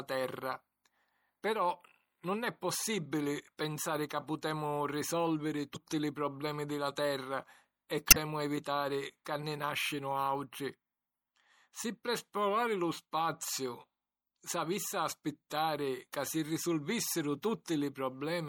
terra. Però nun è possìbili pensari ca putemu risòlviri tutti li problemi di la terra e ca putemu evitari ca nni nàscinu àutri. Si p'esplorari lu spaziu s'avissi a aspittari ca si risulvìssiru tutti li problemi